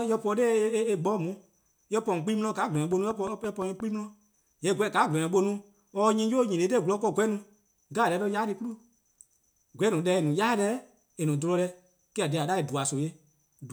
'i eh po on 'de eh gboror, 'de eh po :on 'kpa+ 'di-dih :ka :gwlor-nyor-buo-a no-a or po-a :on 'kpa+ 'di-dih. :yee' :ka :gwlor-nyor-buo'-a no-a or 'nyi-a 'yu nyene :ka-: 'gweh-a no deh 'jeh 'de yai' deh nyne bo. 'Gweh no deh eh no 'yai deh 'de :eh no-a 'bluhbor: deh, eh-: :korn dhih :a 'da-dih-eh :dhuba:-nimi-eh.